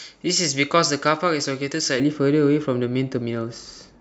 this is because the car park is located slightly further away from the main terminals